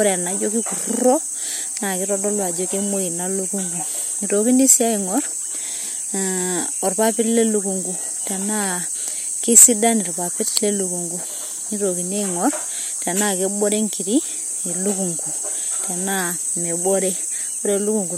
Ore enaijo kikurrurro, na kitodolu ajo kemoi ina lukunku. Itokini si aing'or, orpapit le lukunku. Tenaa kesidan irpapit le lukunku. Neitokini aing'or, tenaa kebore inkiri elukunku. Tenaa mebore. Ore elukunku